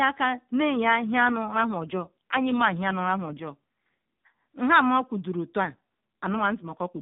aker ne yin ehennu ren he wa ojor han mo kwudoru tan anu wa yo kwudo